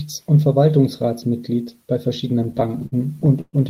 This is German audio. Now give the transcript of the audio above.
und Verwaltungsratsmitglied bei verschiedenen Banken und